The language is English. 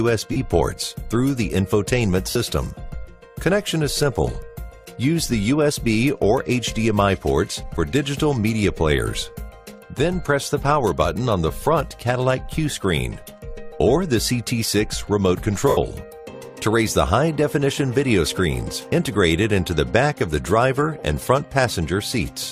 USB ports through the infotainment system. Connection is simple. Use the USB or HDMI ports for digital media players. Then press the power button on the front Cadillac CUE screen or the CT6 remote control to raise the high-definition video screens integrated into the back of the driver and front passenger seats.